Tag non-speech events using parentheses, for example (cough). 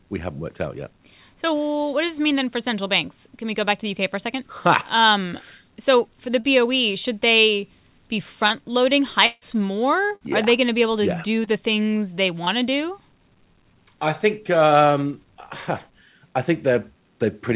we haven't worked out yet. So what does this mean then for central banks? Can we go back to the UK for a second? (laughs) um, so for the BOE, should they be front loading hikes more? Yeah. Are they going to be able to yeah. do the things they want to do? I think um, (laughs) I think they're they've pretty